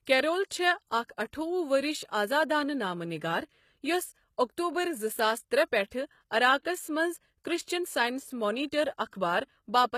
Carol چھےٚ اکھ اَٹھووُہ ؤرِش آزادانہٕ نامہٕ نِگار یوسہٕ اکتوبر زٕ ساس ترٛے پٮ۪ٹھٕ عراقَس منٛز کرسچن سائنس مانیٹر اخبار باپتھ